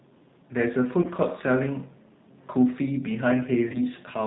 There IS A Food Court Selling Kulfi behind Hayley's